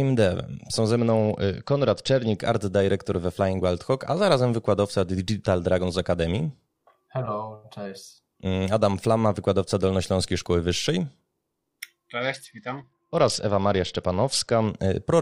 game devem. Są ze mną y, Konrad Czernik, art director we Flying Wild Hawk, a zarazem wykładowca Digital Dragons Academy. Hello, cześć. Mm, Adam Flama, wykładowca Dolnośląskiej Szkoły Wyższej. Cześć, witam oraz Ewa Maria Szczepanowska, y,